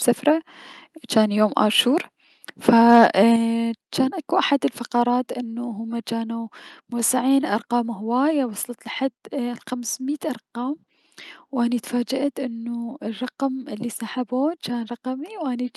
بسفرة ف جان يوم اشور ف اي جان اكو احد الفقرات جانو موزعين ارقام هواية جانت وصلت لحد الخمسميت ارقام و اني تفاجأت انو الرقم الي سحبوه جان رقمي و اني